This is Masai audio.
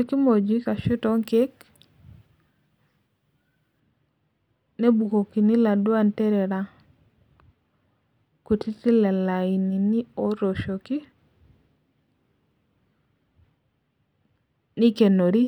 tonkiek nebukokini laduo anderera lainini otooshoki nikenori